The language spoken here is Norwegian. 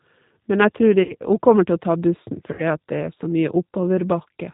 Men jeg trur i hun kommer til å ta bussen, fordi at det er så mye oppoverbakke.